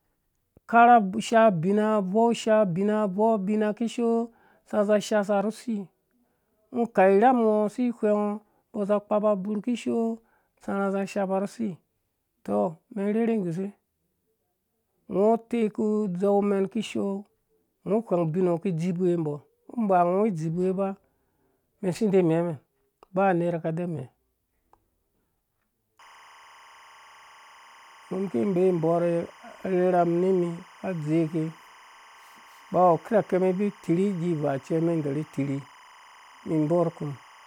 Karha ishaa bina vɛu ishaa bina vɛu abina kishoo saka zi shasha rhu usi ngɔ kau irham ngɔ si whengɔ mbɔ zi kpaba dzur kishoo tsarha zi shapa rhu si tɔ mɛn rherhe guse ngɔ utɛ ku dzeu mɛn kishoo ngɔ dizibuweba mɛn si da mɛ ɛn ba borɛ arherha mumn mi ka dzeke bawu aki rhawhe mu ki vii tirh diivaa cɛmɛn dɔrhi tirhi mi ɔr kum,